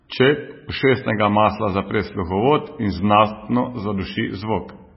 Čep ušesnega masla zapre sluhovod in znatno zaduši zvok.